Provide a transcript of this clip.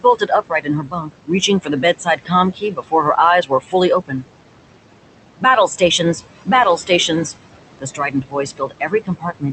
bolted upright in her bunk, reaching for the bedside com key before her eyes were fully open. Battle stations! Battle stations! The strident voice filled every compartment,